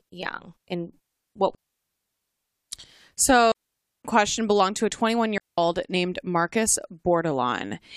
Young and what So question belonged to a 21 year old named Marcus Bordelon,